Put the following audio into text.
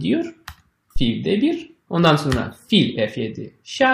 ediyor. Fil D1. Ondan sonra fil F7 şah.